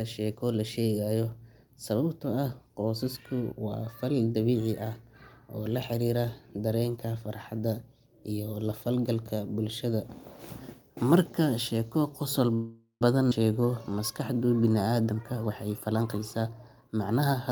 sheeko la sheegayo sababtoo ah qososku waa fal dabiici ah oo la xiriira dareenka farxadda iyo la falgalka bulshada. Marka sheeko qosol badan sheego, maskaxda bini’aadamku waxay falanqaysaa macnaha